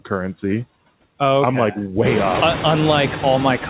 currency. Oh, I'm like way up. Uh, unlike all my